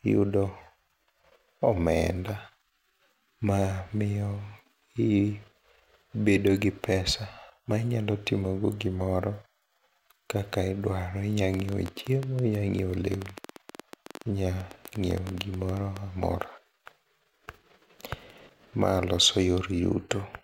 iyudo omenda ma miyo i bedo gi pesa ma inyalo timo go gimoro kaka idwaro ,inya ng'iewo chiemo inya ng'iewo lewni, inya ng'iewo gimoro amora ma loso yor yuto